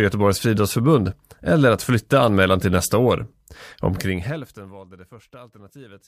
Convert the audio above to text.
Göteborgs friidrottsförbund eller att flytta anmälan till nästa år. Omkring hälften valde det första alternativet,